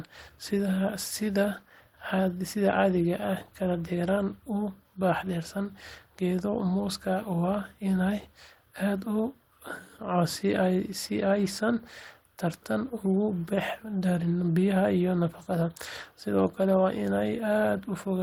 Sida caadiga ah, kala dheeraynta u dhaxeysa geedaha muuska waa inaysan aad u dhowaan si aysan tartan uga dhex dhalan biyaha iyo nafaqada, sidoo kale waa inaysan aad u